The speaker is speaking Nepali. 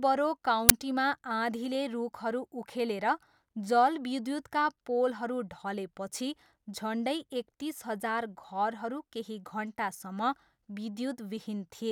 काउन्टीमा आँधीले रुखहरू उखेलेर जलविद्युतका पोलहरू ढलेपछि झन्डै एकतिस हजार घरहरू केही घन्टासम्म विद्युतविहीन थिए।